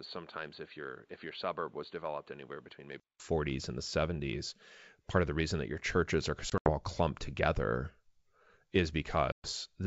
Sometimes if your if your suburb was developed anywhere between maybe the 40s and the 70s, part of the reason that your churches are sort of all clumped together is because the